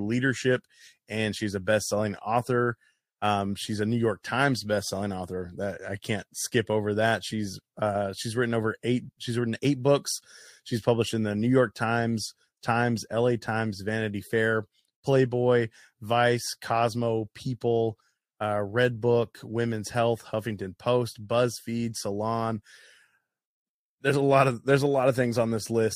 leadership. And she's a best-selling author. Um, she's a New York Times best-selling author. That I can't skip over that. She's uh, she's written over eight. She's written eight books. She's published in the New York Times, Times, L.A. Times, Vanity Fair. Playboy, Vice, Cosmo, People, uh, Red Book, Women's Health, Huffington Post, BuzzFeed, Salon. There's a lot of there's a lot of things on this list,